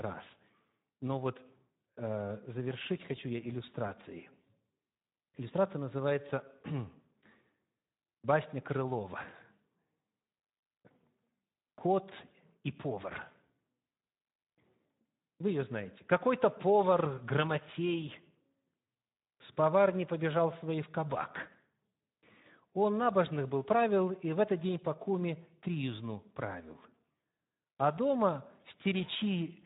раз. Но вот э, завершить хочу я иллюстрацией. Иллюстрация называется «Басня Крылова» кот и повар. Вы ее знаете. Какой-то повар, грамотей, с поварни побежал своей в кабак. Он набожных был правил, и в этот день по куме тризну правил. А дома стеречи